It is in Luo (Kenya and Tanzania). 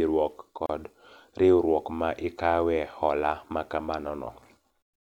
winjruok kod riwruok ma ikawe hola makamano no.